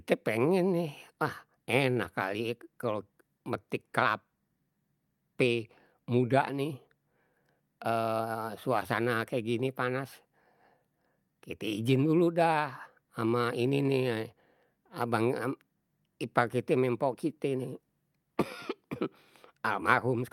pengen nih, ah enak kali kalau metik klap pe muda nih, suasana kayak gini panas, kite izin dulu dah ama ini nih, abang, ipar kita memang mpok kita nih, almarhum